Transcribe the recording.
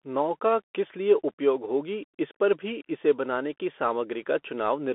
नौका किस लिए उपयोग होगी इस पर भी इसे बनाने की सामग्री का चुनाव